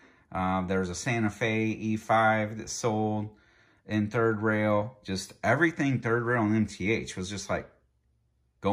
Um, there was a Santa Fe E5 that sold in third rail. Just everything third rail and MTH was just like